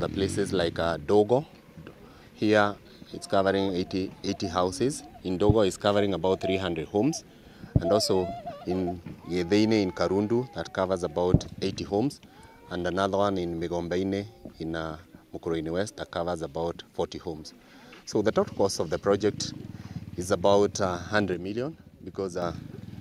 places like uh, Dogo here It's covering 80, 80 houses. In Dogo, it's covering about 300 homes. And also in Yedeine in Karundu, that covers about 80 homes. And another one in Migombeine in uh, Mukurwe-ini West that covers about 40 homes. So the total cost of the project is about uh, 100 million because uh,